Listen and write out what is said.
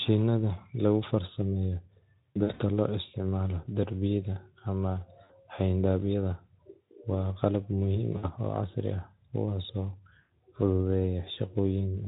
Mashiinnada lagu farsameeyo birta loo isticmaalo darbiyada ama xayndaabyada waa qalab muhiim oo casri ah, kuwaasoo fududeeya shaqooyin